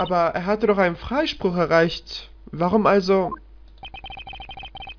Aber er hatte doch einen Freispruch erreicht. Warum also...